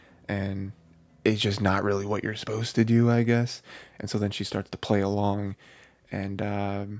and it's just not really what you're supposed to do i guess and so then she starts to play along and um